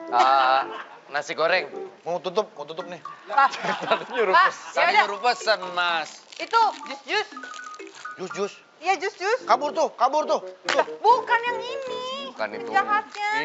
Ah nasi goreng. Mau tutup, mau tutup nih. Pak, nyuruh pesan. Tadi ya nyuruh pesan, Mas. Itu jus-jus. Jus-jus? Iya, jus-jus. Kabur tuh, kabur tuh. Bukan yang ini. Bukan itu. Penjahatnya.